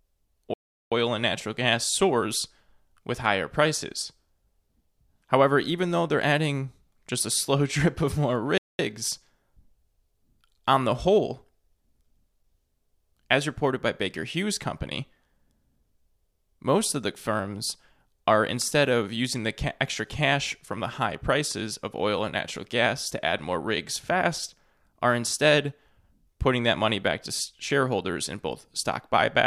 oil and natural gas soars with higher prices. However, even though they're adding just a slow drip of more rigs, on the whole, as reported by Baker Hughes Company, most of the firms are instead of using the ca- extra cash from the high prices of oil and natural gas to add more rigs fast, are instead putting that money back to shareholders in both stock buybacks